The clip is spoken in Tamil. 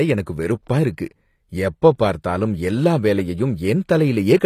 எனக்கு வெறுப்பா இருக்கு, எப்பப்பார்த்தாலும் எல்லா வேலையையும் என் தலையிலேயே